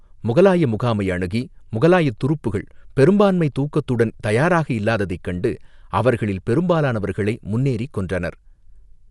முகலாய முகாமை அணுகி, முகலாய துருப்புக்கள் பெரும்பான்மை தூக்கத்துடன் தயாராக இல்லாததைக் கண்டு, அவர்களில் பெரும்பாலானவர்களை முன்னேறி கொன்றனர்.